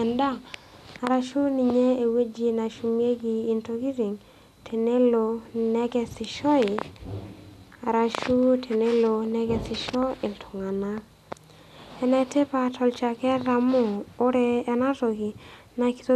endaa arashu ninye ewueji nashumieki intokitin tenelo nekesishoi, arashu tenelo nekesisho iltung'ana. Ene tipat olchaaket amu, ore ena toki naa